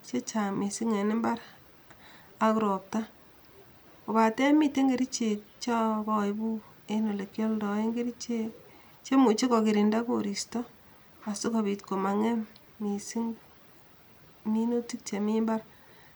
chechang mising en imbar ak ropta, kobaten mitei kericheek cho boibu en olekioldoe kerchek chemuche kokirinda koristo asikobiit komangem mising minutik chemi mbar,